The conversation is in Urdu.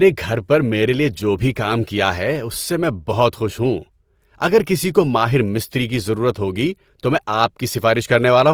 گھر پر میرے لیے جو بھی کام کیا ہے اس سے میں بہت خوش ہوں۔ اگر کسی کو ماہر مستری کی ضرورت ہوگی تو میں آپ کی سفارش کرنے والا